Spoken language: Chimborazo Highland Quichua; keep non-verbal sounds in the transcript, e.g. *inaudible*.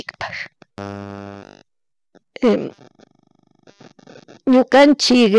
*noise* ñukanchik